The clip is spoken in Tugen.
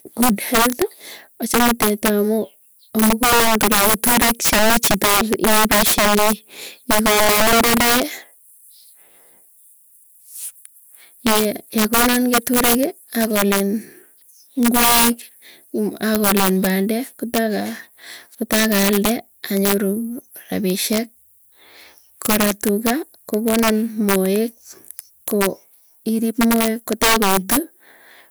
good health. Achame teta amuu, amuu konoon kora keturek chemuch itar ipoisyen ii ikolen imbaree. Yee yakonan keturekii akolen ngwek, akolen pandek kotaaka. Kotaa kaalde anyoru rapisyek kora tuga kokonan moek ko irip moek kotakoetu